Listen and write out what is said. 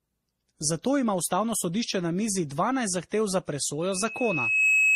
Zato ima ustavno sodišče na mizi dvanajst zahtev za presojo zakona.